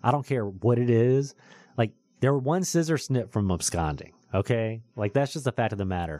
i don't care what it is like they're one scissor snip from absconding Okay? Like that's just a fact of the matter.